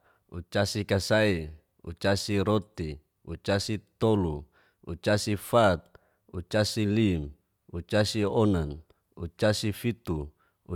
ucasikasai, ucasiroti, ucasitolu, ucasifat, casilim, ucasionan, ucasifitu,